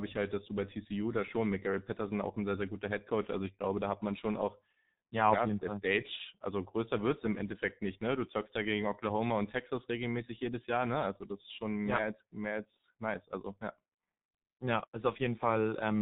ich halt, dass du bei TCU da schon mit Gary Patterson auch ein sehr, sehr guter Head Coach, also ich glaube, da hat man schon auch ja, auf ja, jeden der Fall. Stage, also größer wird es im Endeffekt nicht, ne? Du zockst ja gegen Oklahoma und Texas regelmäßig jedes Jahr, ne? Also das ist schon ja. mehr als mehr als nice. Also, ja. Ja, ist auf jeden Fall